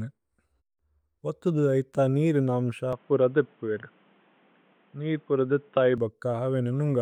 ഓത്ഥുദു। ഐഥ നിരിനമിസ പുരദിപ്വേരു നിര് പുരദിപ്ത। ഐബക്ക അവേനി